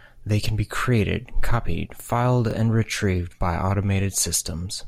They can be created, copied, filed and retrieved by automated systems.